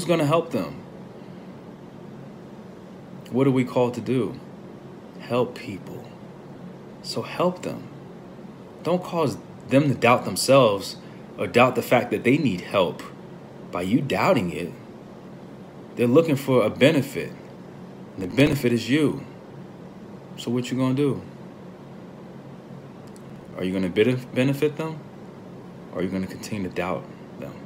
going to help them? What are we called to do? Help people. So help them. Don't cause them to doubt themselves or doubt the fact that they need help. By you doubting it, they're looking for a benefit. And the benefit is you. So what you going to do? Are you going to benefit them? Or are you going to continue to doubt